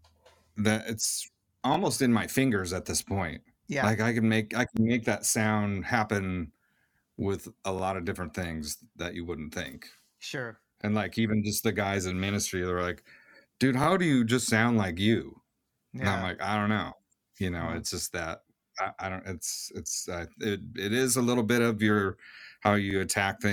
that it's almost in my fingers at this point. Yeah. Like I can make I can make that sound happen with a lot of different things that you wouldn't think. Sure. And like even just the guys in ministry, they're like, dude, how do you just sound like you? Yeah. And I'm like, I don't know. You know, mm-hmm. it's just that I, I, don't it's it's uh, it, it is a little bit of your how you attack